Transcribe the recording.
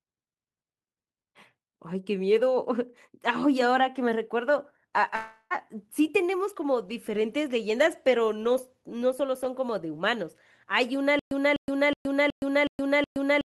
ay, qué miedo. Ay, ahora que me recuerdo, a- acá sí tenemos como diferentes leyendas, pero no, s- no solo son como de humanos. Hay una